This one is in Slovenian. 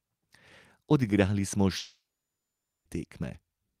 Odigrali smo tekme.